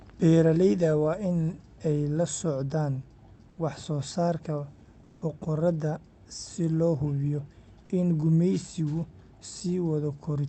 Beeralayda waa in ay la socdaan wax soo saarka boqorada si loo hubiyo in gumaysigu sii wado